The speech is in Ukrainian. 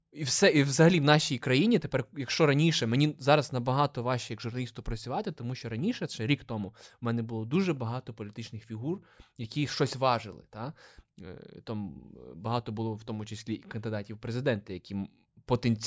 І все, і взагалі в нашій країні тепер, якщо раніше, мені зараз набагато важче як журналісту працювати, тому що раніше, ще рік тому, в мене було дуже багато політичних фігур, які щось важили. Та? Е, там багато було в тому числі кандидатів в президенти, які потенційно